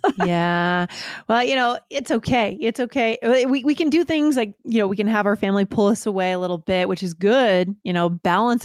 yeah. Well, you know, it's okay. It's okay. Uh, we, we can do things like, you know, we can have our family pull us away a little bit, which is good, you know, balance